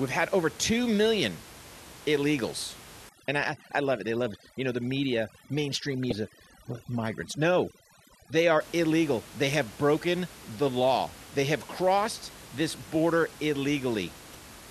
We've had over 2 million illegals. And I, I love it. They love, you know, the media, mainstream media loves it. Uh, migrants. No, they are illegal. They have broken the law. They have crossed this border illegally.